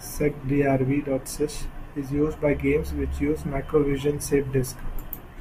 secdrv.sys, is used by games which use Macrovision SafeDisc.